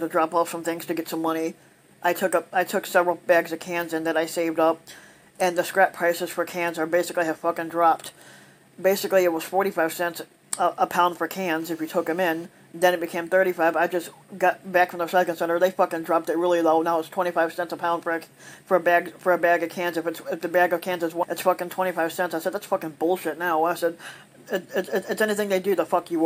to drop off some things to get some money. I took up I took several bags of cans in that I saved up, and the scrap prices for cans are basically have fucking dropped. Basically, it was forty five cents a, a pound for cans if you took them in. Then it became thirty five. I just got back from the recycling center. They fucking dropped it really low. Now it's twenty five cents a pound for a, for a bag for a bag of cans. If it's if the bag of cans is one, it's fucking twenty five cents. I said that's fucking bullshit. Now I said, it, it, it's anything they do to fuck you